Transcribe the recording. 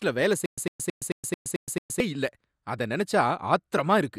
வேலை இல்ல, அத நனைச்சா ஆத்திரமா இருக்கு.